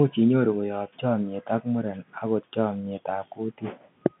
imuchi inyoru koyob chomnyet ak muren akot chomnyet ab gutit